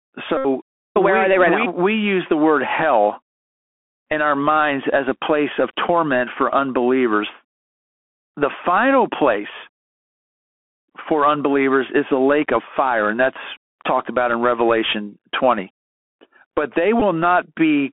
So, but where we, are they right we, now? We use the word hell in our minds as a place of torment for unbelievers. The final place for unbelievers is the lake of fire, and that's talked about in Revelation 20. But they will not be